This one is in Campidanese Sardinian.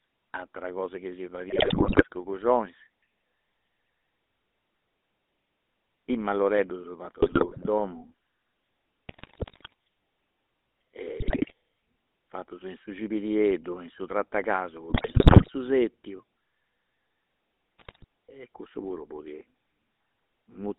Ateras cosas chi si fadiat fuant is cruguxionis i' malloreddus fatus in domu fatus in su cibirieddu in su tratacasu po ddis donai su setiu e cussu puru fiat u' motivu